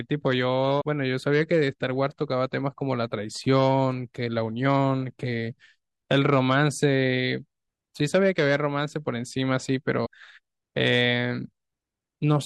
tipo, yo, bueno, yo sabía que de Star Wars tocaba temas como la traición, que la unión, que el romance. Sí sabía que había romance por encima, sí, pero eh, no